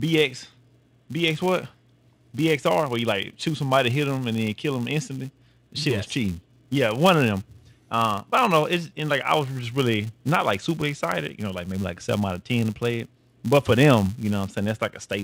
BX BX what BXR where you like shoot somebody, hit them, and then kill them instantly. Shit yes. was cheating. Yeah, one of them. Uh, but I don't know. It's and like I was just really not like super excited. You know, like maybe like seven out of ten to play it. But for them, you know, what I'm saying that's like a staple,